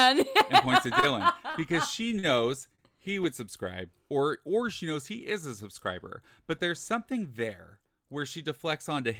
and points to Dylan because she knows he would subscribe or or she knows he is a subscriber. But there's something there where she deflects onto